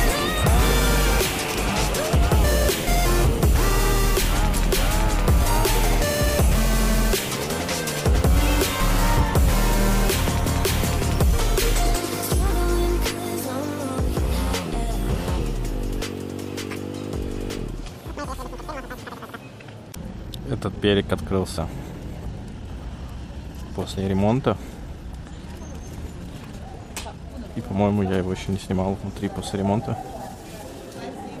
берег открылся после ремонта. И, по-моему, я его еще не снимал внутри после ремонта.